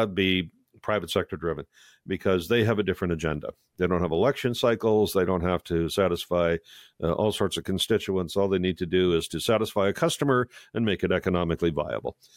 be private sector driven because they have a different agenda. They don't have election cycles. They don't have to satisfy uh, all sorts of constituents. All they need to do is to satisfy a customer and make it economically viable.